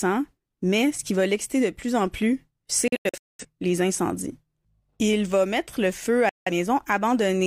mais ce qui va l'exciter de plus en plus, c'est le feu, les incendies. Il va mettre le feu à maisons abandonnées